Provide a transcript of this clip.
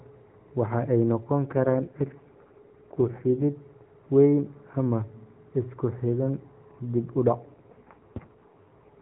waxa ay noqon karaan X-ku xidhid weyn ama X-ku xidhan dib u dhac.